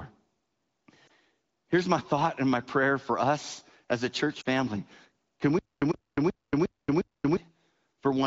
Here's my thought and my prayer for us as a church family. Can we for one